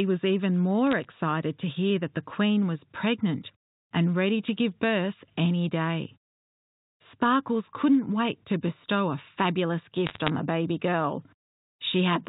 was even more excited to hear that the Queen was pregnant and ready to give birth any day. Sparkles couldn't wait to bestow a fabulous gift on the baby girl. She had